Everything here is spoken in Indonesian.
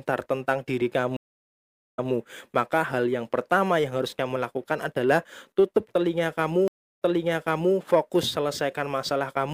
tentang diri kamu. Maka hal yang pertama yang harus kamu lakukan adalah tutup telinga kamu, fokus selesaikan masalah kamu,